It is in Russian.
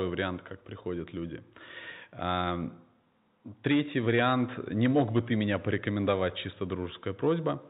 вариант, как приходят люди. А, третий вариант, не мог бы ты меня порекомендовать, чисто дружеская просьба –